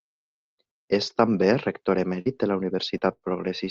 És també rector emèrit de la Universitat Progressista